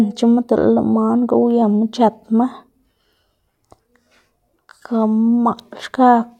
dele lëꞌ man gowyema c̲h̲ëtma. Gana maꞌl xkakga,